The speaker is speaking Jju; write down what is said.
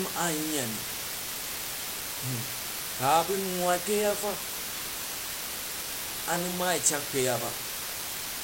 an yya ni ku a bu nwwa kpei a fa a nu maai u̱ tyak kpei a ba